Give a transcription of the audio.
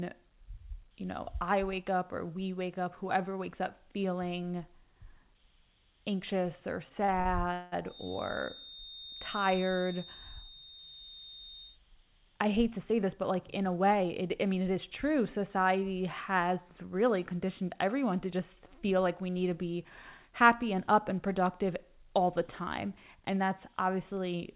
you know i wake up or we wake up whoever wakes up feeling anxious or sad or tired i hate to say this but like in a way it i mean it is true society has really conditioned everyone to just feel like we need to be happy and up and productive all the time and that's obviously